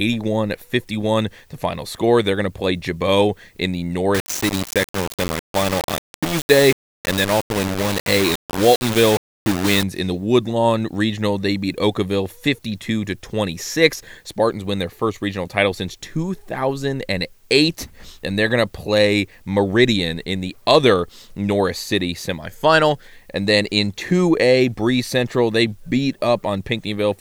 81 51, the final score. They're going to play Jabot in the Norris City sectional semifinal on Tuesday. And then also in 1A, it's Waltonville who wins in the Woodlawn Regional. They beat Oakville 52 to 26. Spartans win their first regional title since 2008 eight, and they're going to play Meridian in the other Norris City semifinal. And then in 2A, Breese Central, they beat up on Pinckneyville